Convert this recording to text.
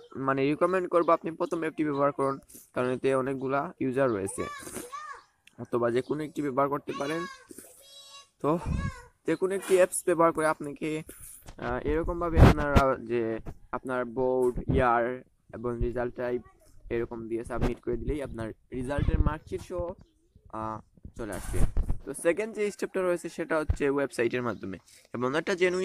মানে রিকমেন্ড করবো আপনি প্রথম অ্যাপটি ব্যবহার করুন কারণ এতে অনেকগুলা ইউজার রয়েছে অথবা যে কোনো একটি ব্যবহার করতে পারেন তো যে কোনো একটি অ্যাপস ব্যবহার করে আপনাকে এরকমভাবে আপনারা যে আপনার বোর্ড ইয়ার এবং রেজাল্ট টাইপ এরকম দিয়ে সাবমিট করে দিলেই আপনার রেজাল্টের মার্কশিট সহ চলে আসবে তো সেকেন্ড যে স্টেপটা রয়েছে সেটা হচ্ছে ওয়েবসাইটের মাধ্যমে এবং একটা জেনুইন